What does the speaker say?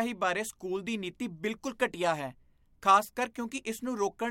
ਬਾਰੇ ਸਕੂਲ ਦੀ ਨੀਤੀ ਬਿਲਕੁਲ ਘਟੀਆ ਹੈ, ਖ਼ਾਸਕਰ ਕਿਉਂਕਿ ਇਸ ਨੂੰ ਰੋਕਣ